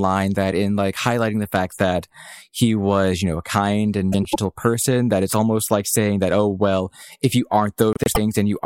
online that in like highlighting the fact that he was, you know, a kind and gentle person, that it's almost like saying that, oh, well, if you aren't those things and you